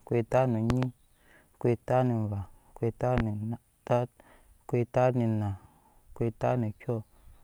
katatnonyi koitatnova koitatnotat koitatnonaa koitatnokyɔ